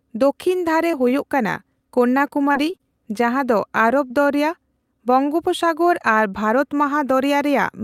ᱫᱚᱠᱷᱤᱱ ᱫᱷᱟᱨᱮ ᱦᱳᱭᱳᱜ ᱠᱟᱱᱟ ᱠᱚᱱᱱᱟᱠᱩᱢᱟᱨᱤ, ᱡᱟᱸᱦᱟ ᱫᱚ ᱟᱨᱚᱵᱽ ᱫᱚᱨᱭᱟ, ᱵᱚᱝᱳᱯᱚᱥᱟᱜᱚᱨ ᱟᱨ ᱵᱷᱟᱨᱚᱛ ᱢᱟᱦᱟ ᱫᱚᱨᱭᱟ ᱨᱮᱭᱟᱜ